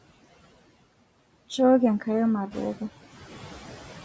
nchooki enkare matooko